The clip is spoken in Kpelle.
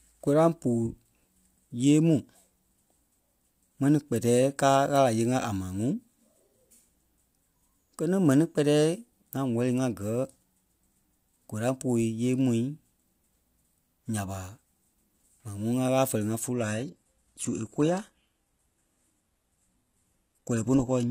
Koraŋ puu nyéei mu mɛni kpɛtɛɛ káa Ɣâla nyee-ŋa a maa ŋuŋ. Gɛ́ ni mɛni kpɛtɛɛ ŋa wɛ́li ŋa gɛ̀ goraŋ puu yêei mu nyaa ɓa maa ŋuŋ ŋa Ɣâla fɛli ŋa fúlu-laai su é kôya, kɔlɔi pono kɔɔ